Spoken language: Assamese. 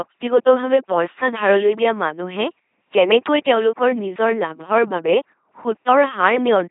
ব্যক্তিগতভাৱে পইচা ধাৰলৈ দিয়া মানুহে কেনেকৈ তেওঁলোকৰ নিজৰ লাভৰ বাবে সুতৰ হাৰ